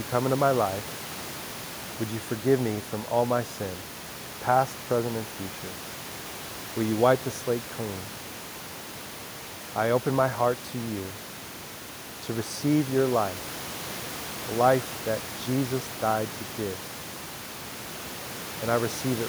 you come into my life? Would you forgive me from all my sin, past, present, and future? Will you wipe the slate clean? I open my heart to you to receive your life, the life that Jesus died to give. And I receive it